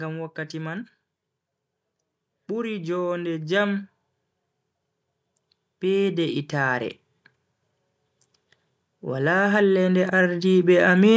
ngam wakkati man buri njonde jam be de'itaare. wala hallende ardiibe amin,